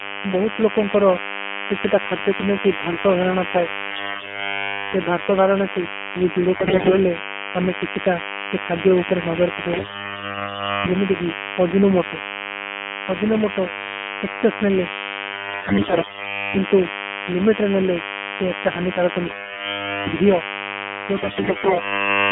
ବହୁତ ଲୋଗୋଂ କରୋ କୀ ଖାଦ୍ଯୋ କରନେ କୀ ଭ୍ରାଂତା ଧାରାନା ଥାଈ। ସେ ଭ୍ରାଂତା ଧାରାନା କୁ ଅଜୀ ଦୂରୋ କରିଯା ଗଏଲେ, ହମେଂ କୀ ଚୀଟା। ସେ ଖାଦ୍ଯୋ ଉପରେ ନଜର ପୋଗେଵା। ଜମନେ ଦେଗୀ ଅଜୀ ନୋ ମୋଟୋ ଅଜୀ। ନୋ ମୋଟୋ ଏକସେସ ନେଲେ ହାନୀ କାରକୋ କିଂଟୁ ଲିମେଟରେ ନେଲେ ସେଵତେ। ହାନୀ କାରକୋ ନହୀଂ ଗୀଯୋ ଜୋ ଟାକୀ ଲୋଗୋ